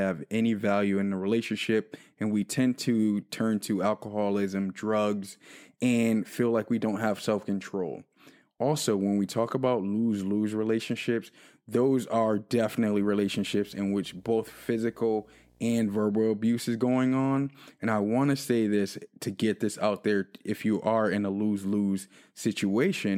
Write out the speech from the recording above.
have any value in the relationship, and we tend to turn to alcoholism, drugs, and feel like we don't have self control. Also, when we talk about lose lose relationships, those are definitely relationships in which both physical and verbal abuse is going on. And I want to say this to get this out there if you are in a lose lose situation